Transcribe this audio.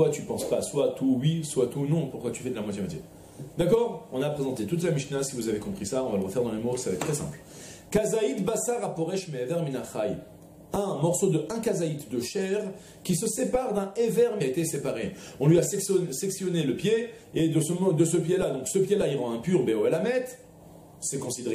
tu ne penses pas soit tout oui, soit tout non, pourquoi tu fais de la moitié-moitié D'accord On a présenté toute la Mishnah, si vous avez compris ça, on va le refaire dans les mots, ça va être très simple. Kazaïd basar aporesh me'ever minachai. Un morceau de un kazaït de chair qui se sépare d'un ever a été séparé. On lui a sectionné le pied, et de ce, de ce pied-là, donc ce pied-là il rend impur, elamet c'est considéré